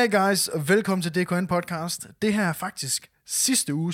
Hey guys, og velkommen til DKN Podcast. Det her er faktisk sidste uges